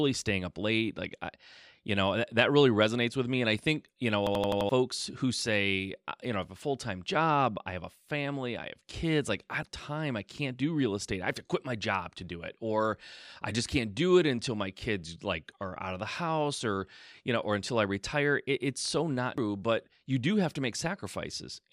staying up late. Like I, you know that, that really resonates with me and i think you know a folks who say uh, you know i have a full-time job i have a family i have kids like i have time i can't do real estate i have to quit my job to do it or i just can't do it until my kids like are out of the house or you know or until i retire it, it's so not true but you do have to make sacrifices